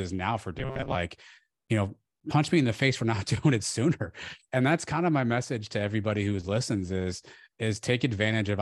now for doing it like you know punch me in the face for not doing it sooner. And that's kind of my message to everybody who listens is is take advantage of